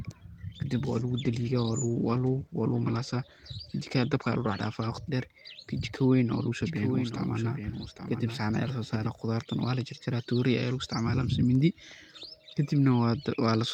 ,kadib waa lagu daliga ,waa lagu malasa ,jikadha aa lagu dax dafaa ,kajiko weyn oo lagu sobixiyo waa lagu dax dafaa ,kadib saxan ayaa lagu so dax dafaa oo saxni weyn ayaa lagu kena oo mindhi kadibna walaso